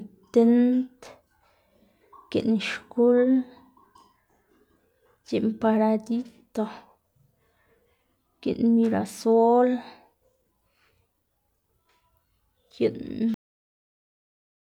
tind, giꞌn xkul, giꞌn paradito, giꞌn mirasol, giꞌn